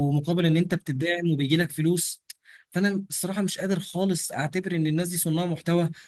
ومقابل ان انت بتدعم وبيجي لك فلوس فانا الصراحة مش قادر خالص اعتبر ان الناس دي صناع محتوى